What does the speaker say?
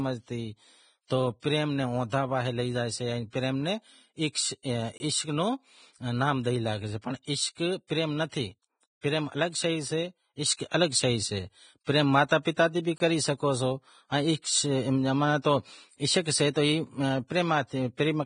ہمزتی تو پریم نے عشق نو نام ڈیشیں پر عشق پریم نتھی عشق الگ شے سے، ماتا پتا سیں بھی کری سگھو تا،